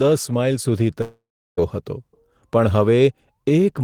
દસ માઈલ સુધી હતો પણ હવે એક